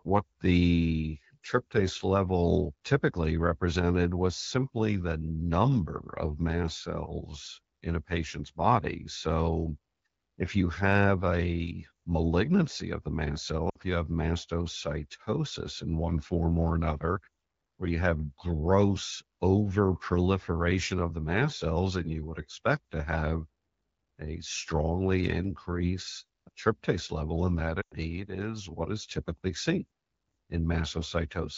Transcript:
what the tryptase level typically represented was simply the number of mast cells in a patient's body. So if you have a malignancy of the mast cell, if you have mastocytosis in one form or another, where you have gross overproliferation of the mast cells, and you would expect to have a strongly increased tryptase level, and that indeed is what is typically seen in mastocytosis.